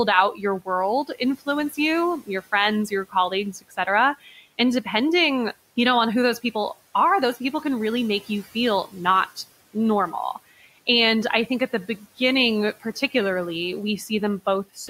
out your world influence you your friends your colleagues etc and depending you know on who those people are those people can really make you feel not normal and i think at the beginning particularly we see them both